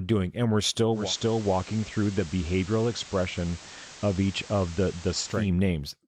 doing. And we're still walking through the behavioral expression of each of the, the strength theme names.